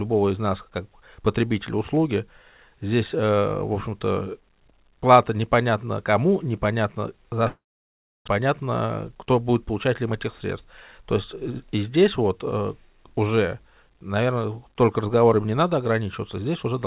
любого из нас, как потребителя услуги. Здесь, э, в общем-то, плата непонятно кому, непонятно за непонятно, кто будет получателем этих средств. То есть э, и здесь вот э, уже, наверное, только разговорами не надо ограничиваться, здесь уже